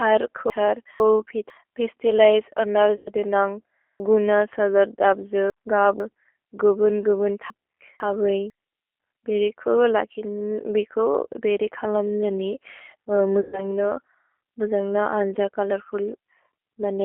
क् प्तर् पिस्तेलेइस् अनर् जदे न्न्ग् ग्प् ग्न् सदर् दब्ज् ग्ब्न् ग्ब्न् थव्क्। भ्र्क् लकिन् ब्क् ब्र्क् हलन्दनि म्जन्ग्न अन्ज कलर्कुल् बने